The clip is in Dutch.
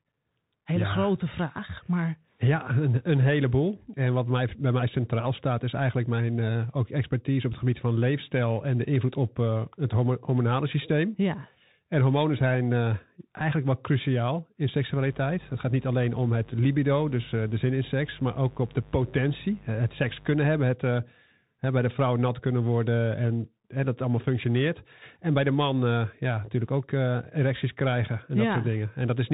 Hele grote vraag, maar... Ja, een, een, heleboel. En wat mij, bij mij centraal staat, is eigenlijk mijn eh, ook expertise op het gebied van leefstijl en de invloed op eh, het hormonale systeem. Ja. En hormonen zijn eh, eigenlijk wel cruciaal in seksualiteit. Het gaat niet alleen om het libido, dus de zin in seks, maar ook op de potentie. het seks kunnen hebben, het bij de vrouw nat kunnen worden en hè, dat allemaal functioneert. En bij de man, eh, ja, natuurlijk ook eh, erecties krijgen en dat soort dingen. En dat is